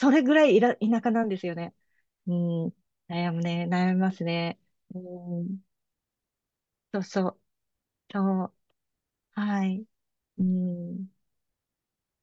それぐらいいら、田舎なんですよね。うん。悩むね、悩みますね。うん。そうそう。そう。はい。うん。